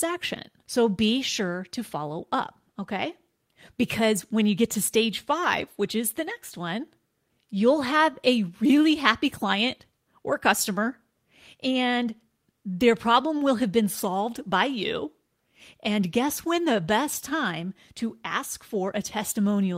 transaction. So be sure to follow up, okay? Because when you get to stage five, which is the next one, you'll have a really happy client or customer, and their problem will have been solved by you. And guess when the best time to ask for a testimonial